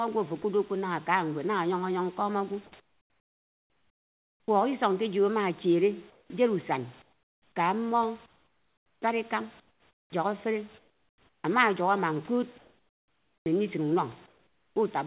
ákude k̃ud ñah áka ñwed, ña áyo̱no̱ yo̱n k̄o̱m ágwo̱ k̄wo̱k Iso̱ng kè éjo̱ ámacbèlé, jed úsaṉ k̄á m̄mo̱n, m̄bala Ikān, jùk àtelē, āma jūk áma ñko̱d lé ñliśin úno, k̄utába